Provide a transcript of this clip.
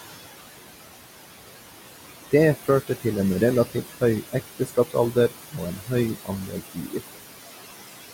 Det førte til en relativt høy ekteskapsalder og en høy andel ugifte.